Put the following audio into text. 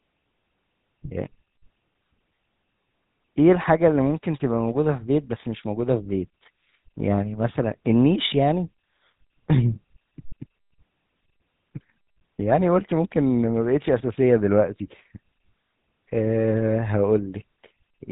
يعني ايه الحاجة اللي ممكن تبقى موجودة في بيت بس مش موجودة في بيت يعني مثلا النيش يعني يعني قلت ممكن ما بقتش اساسيه دلوقتي أه هقول لك